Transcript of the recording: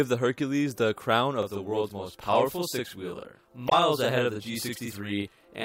the Hercules the crown of the world's most powerful six-wheeler, miles ahead of the G63 and